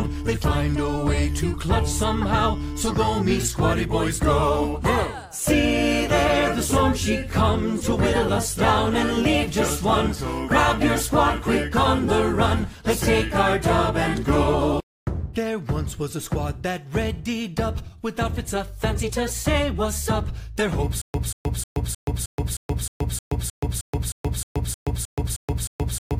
They find a way to clutch somehow, so go me squatty boys go. See there, the storm she come to whittle us down and leave just one. grab your squad quick on the run, let's take our dub and go. There once was a squad that readied up with outfits a fancy to say what's up. Their hopes